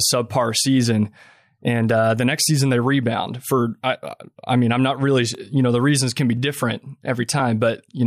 subpar season. And uh, the next season they rebound for, I, I mean, I'm not really, you know, the reasons can be different every time. But, you